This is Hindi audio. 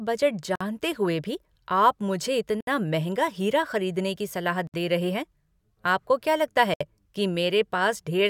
बजट जानते हुए भी आप तुम मुझे इतना महंगा हीरा खरीदने की सलाह दे रहे हैं। आपको क्या लगता है कि मेरे पास ढेर